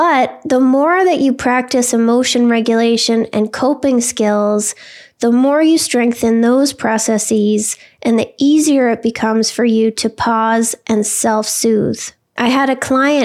But the more that you practice emotion regulation and coping skills, the more you strengthen those processes and the easier it becomes for you to pause and self soothe. I had a client